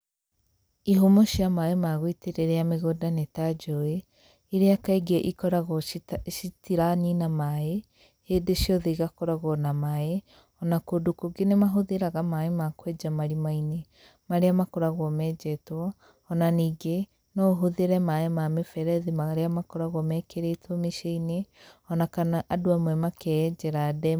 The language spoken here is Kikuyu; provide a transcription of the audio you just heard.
Ihumo cia maĩ magũitĩrĩria mĩgũnda nĩ ta njũĩ ,riia kaingĩ ikoragwo ĩtaranina maĩ hĩndĩ ciothe igakoragwo na maĩ ona kũndũ kũnge nĩ mahũthagĩra maĩ ma kwenja marĩma maria makoragwo menjetwo, ona ningĩ no ũhũthĩre maĩ ma mĩberethi maria makoragwo mekĩrĩtwo mĩciĩ-inĩ ona kana andũ amwe makeenjira ndemu